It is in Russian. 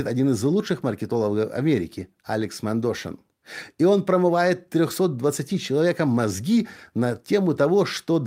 один из лучших маркетологов Америки, Алекс Мандошин. И он промывает 320 человекам мозги на тему того, что до